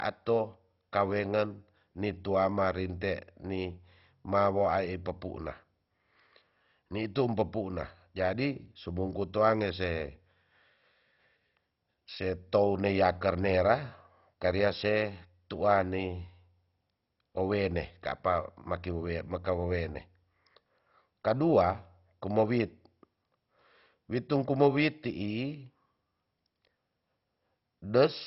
paato kawenen ni tuama rinte ni mawo awi popuna jadi su bungku toane se setow ne yaker nera karia se tuane owene kapa maka wowene kadua kunowit witung kumowit tii des.